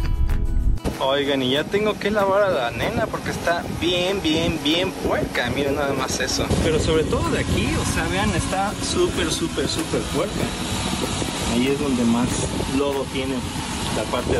Oigan, y ya tengo que lavar a la nena porque está bien, bien, bien puerca. Miren nada más eso. Pero sobre todo de aquí, o sea, vean, está súper, súper, súper puerca. Ahí es donde más lodo tiene la parte de